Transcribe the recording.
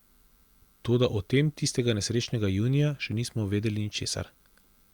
Toda o tem tistega nesrečnega junija še nismo vedeli ničesar.